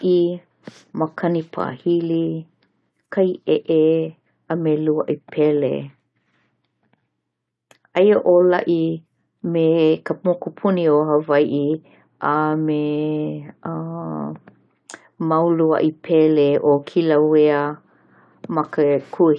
makani pāhili, kai eʻe a me luaʻi Pele. Aia ʻōlaʻi ma ka mokupuni o Hawaiʻi a a me mau luaʻi pele o Kilauea ma ke